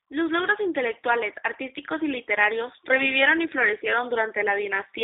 Los logros intelectuales, artísticos y literarios revivieron y florecieron durante la dinastía